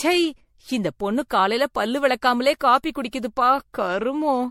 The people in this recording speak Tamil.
ச்சை, இந்த பொண்ணு காலைல பல்லு விளக்காமலே காபி குடிக்குதுப்பா, கருமொம்